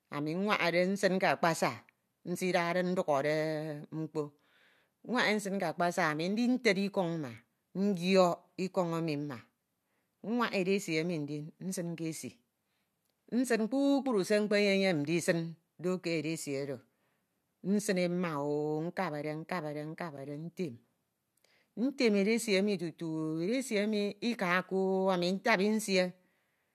ami nwañha nsin ke akpasa anu ndited ikoñ mma nyiọk ikọñ mma nwaña edesi emi nsin ke esi nsin kpukpru se mkpeyeyem ndisin do ke edesi oro, nsin mma o nkabade, nkabade, nkabade ntem. Ntem edesi emi tutu ika ko, ntabi nsie